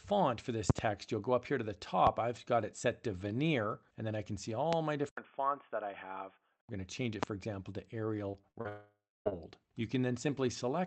font for this text, you'll go up here to the top. I've got it set to veneer and then I can see all my different fonts that I have. I'm going to change it, for example, to Arial Bold. You can then simply select